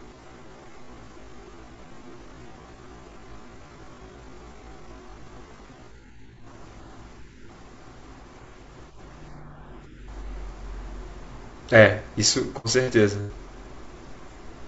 É, isso com certeza.